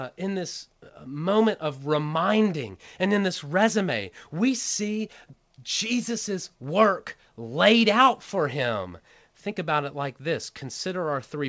in this moment of reminding. And in this resume, we see Jesus' work laid out for him. Think about it like this. Consider our three